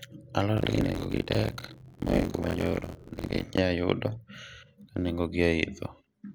alod gi nengogi tek mohingo manyoro nikech nye ayudo ka nengogi oidho